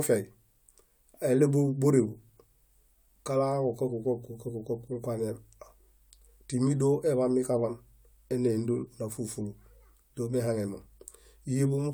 niḃufiai aleɭeboreḃo, kalaaġo kákuon kákuon koañalaa timi dóo eḃamikaḃan eimiendon ona fúlu fúlu domoeɦaŋemaŋ. ɦíeḃomuṗe,